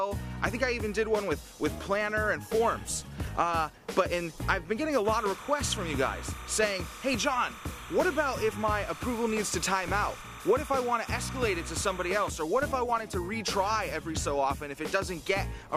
I think I even did one with, with Planner and Forms. Uh, but in, I've been getting a lot of requests from you guys saying, hey Jon, what about if my approval needs to time out? What if I want to escalate it to somebody else? Or what if I wanted to retry every so often if it doesn't get a